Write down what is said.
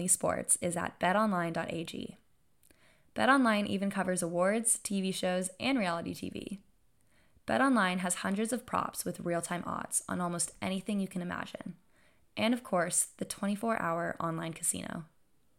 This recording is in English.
these sports is at betonline.ag. BetOnline even covers awards, TV shows, and reality TV. BetOnline has hundreds of props with real time odds on almost anything you can imagine. And of course, the 24 hour online casino.